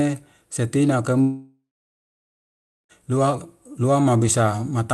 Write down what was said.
setina kemuri lua lua mabisa